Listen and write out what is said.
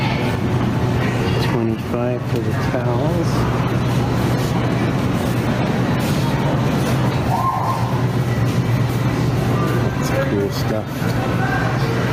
Twenty-five for the towels. That's cool stuff.